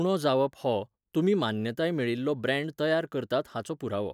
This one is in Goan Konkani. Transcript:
जावप हो, तुमी मान्यताय मेळिल्लो ब्रँड तयार करतात हाचो पुरावो.